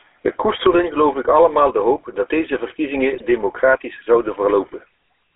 We koesterden geloof ik allemaal de hoop dat deze verkiezingen democratisch zouden verlopen.